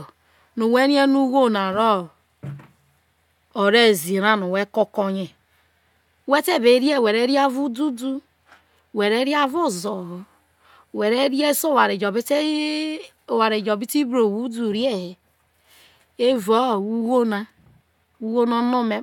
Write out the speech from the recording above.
no whe rie no ugho na oro ezi ra no we ko oko ye whe te be rie where rie aro udu du were rie so oware jo bi ti bru owhe udu ome hi. Evao ugho na ugho no ono ome